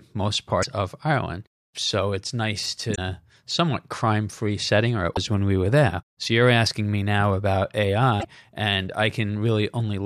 most parts of Ireland. So it's nice to a somewhat crime free setting, or it was when we were there. So you're asking me now about AI, and I can really only